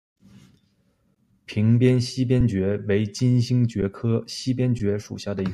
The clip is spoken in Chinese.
屏边溪边蕨为金星蕨科溪边蕨属下的一